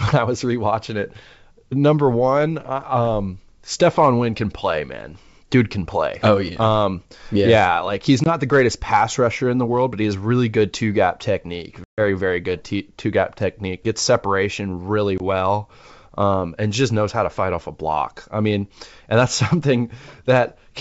when I was rewatching it. Number one, um, Stephon Wynn can play, man dude can play. Oh yeah. Um, yes. yeah, like he's not the greatest pass rusher in the world, but he has really good two gap technique. Very very good t- two gap technique. Gets separation really well. Um, and just knows how to fight off a block. I mean, and that's something that